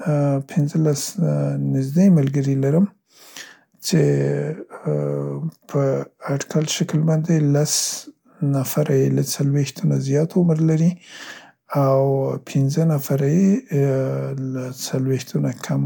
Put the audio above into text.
پینځلس نزدې ملګري لرم، څې، ا ا، په اټکل شکل باندې لس نفره یې له څلویښتونه ډير عمر لري او پینځه نفره یې، ی، له څلویښتو نه کم